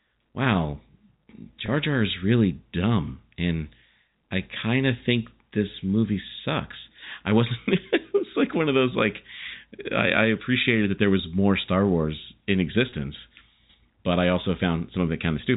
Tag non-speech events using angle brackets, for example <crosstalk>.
wow, Jar Jar is really dumb. And I kind of think this movie sucks. I wasn't, <laughs> it was like one of those, like, I, I appreciated that there was more Star Wars in existence, but I also found some of it kind of